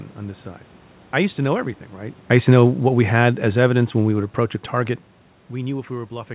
on this side. I used to know everything, right? I used to know what we had as evidence when we would approach a target. We knew if we were bluffing